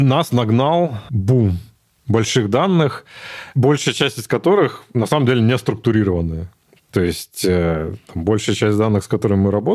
нас нагнал бум больших данных, большая часть из которых на самом деле не структурированные. То есть э, большая часть данных, с которыми мы работаем,